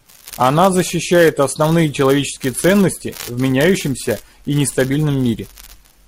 Она защищает основные человеческие ценности в меняющемся и нестабильном мире.